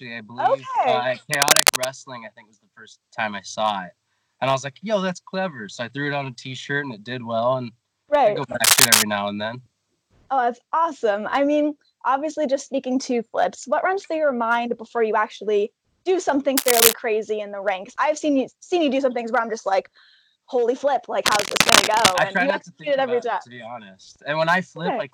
I believe. Okay. Uh, chaotic wrestling, I think was the first time I saw it. And I was like, yo, that's clever. So I threw it on a t shirt and it did well and right. I go back to it every now and then. Oh, that's awesome. I mean, obviously, just speaking to flips. What runs through your mind before you actually do something fairly crazy in the ranks? I've seen you seen you do some things where I'm just like, holy flip! Like, how's this gonna go? I and try not to think it every about time. It, to be honest. And when I flip, okay. I